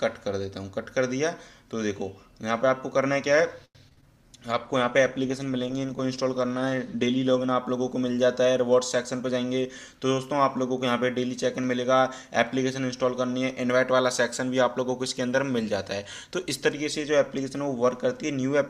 cut कर देता हूँ कट कर दिया तो देखो यहाँ पे आपको करना है क्या है आपको यहाँ पे एप्लीकेशन मिलेंगी इनको इंस्टॉल करना है डेली लॉगिन आप लोगों को मिल जाता है रिवॉर्ड सेक्शन पर जाएंगे तो दोस्तों आप लोगों को यहाँ पे डेली चेक इन मिलेगा एप्लीकेशन इंस्टॉल करनी है इनवाइट वाला सेक्शन भी आप लोगों को इसके अंदर मिल जाता है तो इस तरीके से जो एप्लीकेशन है वो वर्क करती है न्यू